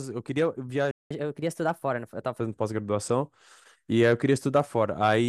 eu queria viajar, eu queria estudar fora, né? Eu tava fazendo pós-graduação e aí eu queria estudar fora.